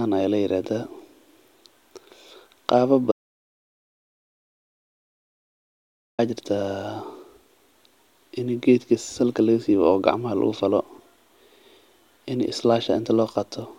ayaa ladahaa qaba waxaa jirta in geedaha hoos laga soo siibo